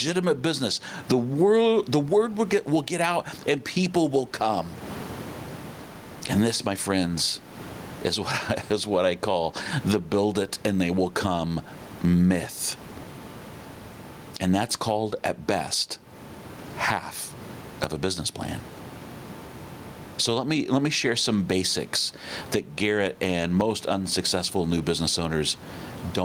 legitimate business, the world, the word will get, will get out and people will come. And this, my friends, is what is what I call the build it and they will come myth. And that's called at best half of a business plan. So let me let me share some basics that Garrett and most unsuccessful new business owners don't